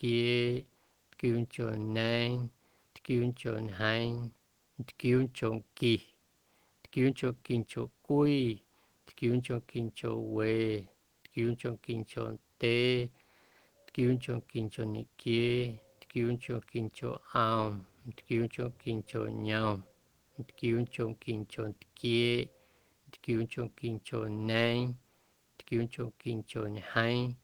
ntquieeꞌ, ntquiuuncho ñeeⁿ, ntquiuuncho ñjeeⁿ, ntquiuunchonqui, ntquiuunchonquincho cwii, ntquiuunchonquincho we, ntquiuunchonquincho ndyee, ntquiuunchonquincho ñequiee, ntquiuunchonquincho ꞌom, ntquiuunchonquincho yom, ntquiuunchonquincho ntquieeꞌ, ntquiuunchonquincho ñeeⁿ, ntquiuunchonquincho ñjeeⁿ.